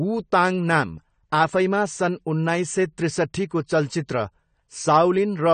वू Tang नाम आफैमा सन् उन्नाइस सय त्रिसट्ठीको चलचित्र साओलिन र